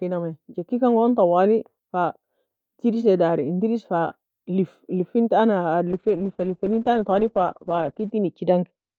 gakinamie, gakikan goon tawalig fa tirisae dari in ترس fa lif- lifintan aa lifa lifa allintan twali fa fa kitti nichidangi.